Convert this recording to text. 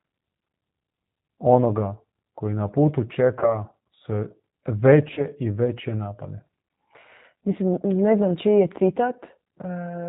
Onoga koji na putu čeka sve veće i veće napade. Mislim, ne znam čiji je citat, eh,